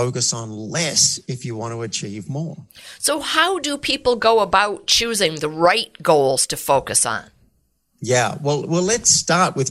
focus on less if you want to achieve more. So, how do people go about choosing the right goals to focus on? Yeah, well, well, let's start with